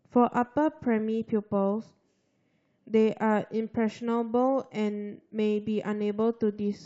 for upper pupils they are impressionable and may be unable to discern